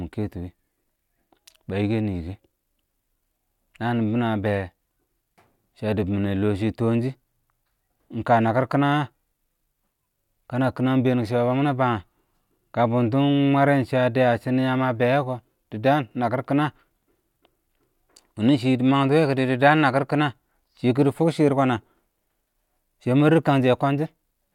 mɪ kɛtʊ wɪɪ, ə yɪkɛnɪ, nəən nɪn bɪnɪ ə bɛ, shɪ ə dɪbɪnɛ lɔɔ shɪ tɔɔn jɪn, ɪng kə nəkɪr kɪnə yɛ? kənə kɪna ɪng bɛɛn kɔ shɪ bə bəən mɪnɛ bəən yə? kə bʊntʊ mwərɛ shɪ ə dɛɛ ə shɪnɪ yəəm ə bɛ wɛ kɔɔ, dɪ dəən ɪng nəkɪr kɪnə, wɪnɪ ɪng shɪ dɪ məng tɔ yɛ kɪdɪ dɪ dəən ɪn nəkɪr kɪnə, shɪ kɪdɪ fʊk shɪrr kwənə? shɪ məər kəngshɪyɛ kwənshɛ.